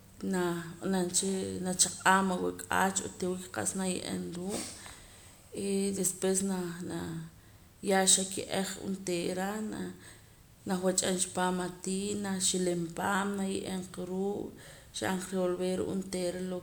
Nah nab'anam cha nachaq'aam awak'aach o tiwik qaa'sa naye'em ruu' eh después na naa ya xake'aj onteera na nawach'am cha paam atii' naxilim paam naye'em qa ruu' xab'an qa revolver onteera lo